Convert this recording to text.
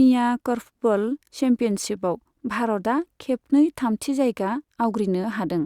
Korfball चेम्पियनशिपआव भारतआ खेबनै थामथि जायगा आवग्रिनो हादों।